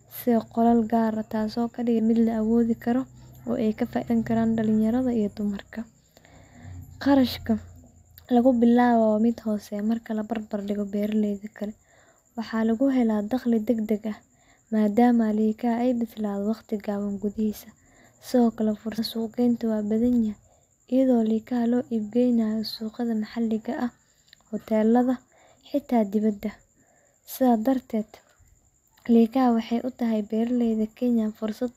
sida qolal gaar ah, taasoo ka dhigaysa mid la awoodi karo oo ay ka faa’iideysan karaan dhalinyarada iyo dumarka. Kharashka lagu bilaabayo waa mid hooseeya marka la barbardhigo beeralayda kale, waxaana lagu helaa dakhli degdeg ah maadaama likaha ay bislaadaan waqti gaaban gudihiis. Sidoo kale, fursadaha suuq-geynta waa badan yihiin, iyadoo likaha loo iib geeyo suuqyada maxalliga ah, hoteellada, iyo xitaa dibadda. Sidaas darteed, beerqadashada likaha waxay u tahay beeraleyda Kenyan fursad